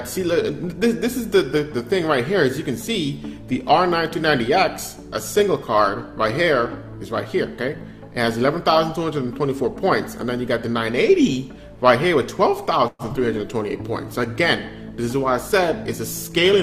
see look, this, this is the, the, the thing right here as you can see the R9290X a single card right here is right here okay it has 11,224 points and then you got the 980 right here with 12,328 points So again this is why I said it's a scaling